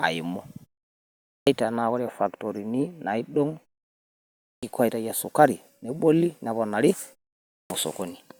aimu, tenaa ore factory ini naidong kikwai oitayu esukari neboli neponari pee osokoni.